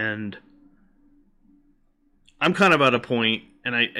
and I'm kind of at a point. And I